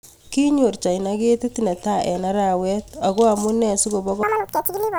Kinyor China ketit netai eng arawet ago amunee si koba kamonut kechigil ing